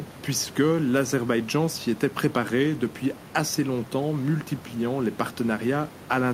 puisque l'Azerbaïdjan s'y était préparé depuis assez longtemps, multipliant les partenariats à